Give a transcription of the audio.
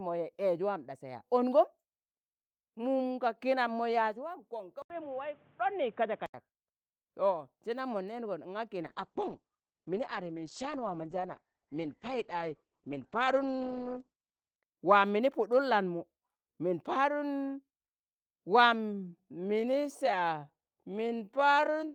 mọ ẹẹz waam ɗasa ya? on gom. mum ga kinam mọ yaaz waam kon, ka wee muwai ɗọni, kazak kazak. ọ se nam mon neengon nga kina a kon, mini adi min sạan waamo njaana, min paiɗai, min parunni waam mini puɗun laanmu, min pa̱arun waam mini sa, min parun taga